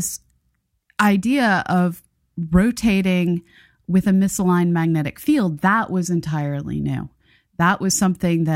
this idea of rotating with a misaligned magnetic field that was entirely new. That was something